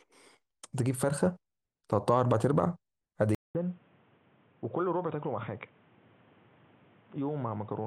تجيب فرخه تقطعها اربع ارباع عادي جدا وكل ربع تاكله مع حاجه يوم مع مكرونه